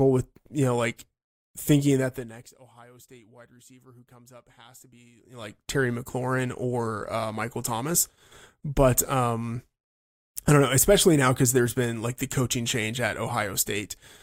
with you know like thinking that the next Ohio State wide receiver who comes up has to be you know, like Terry McLaurin or uh, Michael Thomas, but um, I don't know, especially now because there's been like the coaching change at Ohio State.